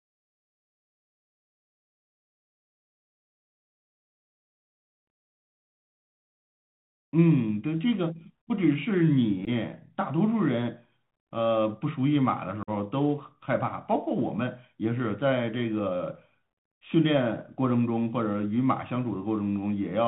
嗯，对，这个不只是你，大多数人，呃，不熟悉马的时候都害怕，包括我们也是在这个训练过程中，或者与马相处的过程中，也